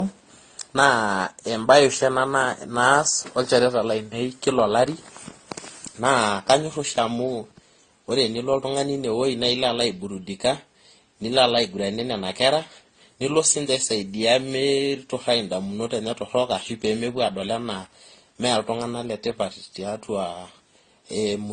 naa ebaye oshi ena naas naa kanyor oshi amu ore pee ilo oltung'ani ineweji naa ilo aiguranie nena kera nilo aisaidia miturai idamunot enye torok ,ashu pee mepuo edol enaa emurua